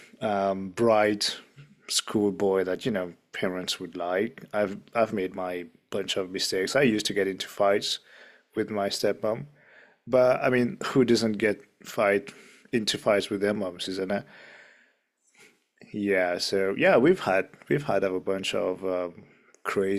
um, bright schoolboy that, you know, parents would like. I've I've made my bunch of mistakes. I used to get into fights with my stepmom, but I mean, who doesn't get fight into fights with their moms, isn't it? Yeah, so yeah, we've had we've had a bunch of um, crazy